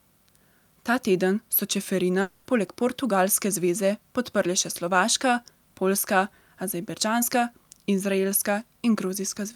Ta teden so Čeferina poleg portugalske zveze podprle še slovaška, poljska, azerbajdžanska, izraelska in gruzijska